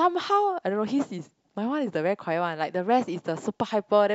somehow I don't know his is my one is the very quiet one like the rest is the super hyper then